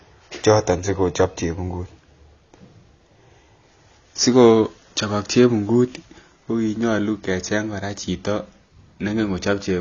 choton chekochop chepungut, sikochobok chepungut tii ko konyolu Koraa kecheng Koraa chito nengen kochop